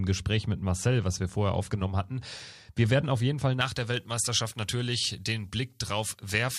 Gespräch mit Marcel, was wir vorher aufgenommen hatten. Wir werden auf jeden Fall nach der Weltmeisterschaft natürlich den Blick drauf werfen.